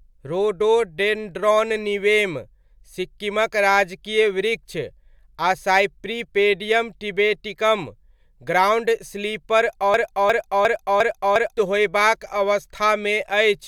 rhododendron niveum, सिक्किमक राजकीय वृक्ष आ साइप्रिपेडियम टिबेटिकम ,ग्राउण्ड स्लिपर होयबाक अवस्थामे अछि